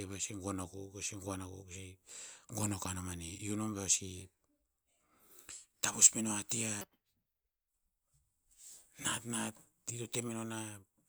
vo si gon akuk eo si gon akuk sih. Gon akuk ano manih iu no beo si, tavus pino a ti a, nat nat ti to te menon a,